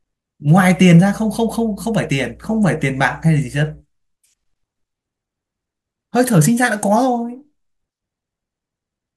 ngoài tiền ra không không không không phải tiền không phải tiền bạc hay là gì hết hơi thở sinh ra đã có rồi